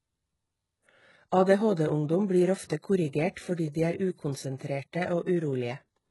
- ADHD-ungdom blir ofte korrigert fordi de er ukonsentrerte og urolige.